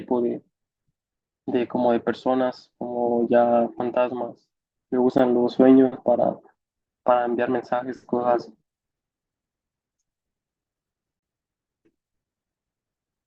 tipo de, de como de personas, como ya fantasmas, que usan los sueños para, para enviar mensajes, cosas. así.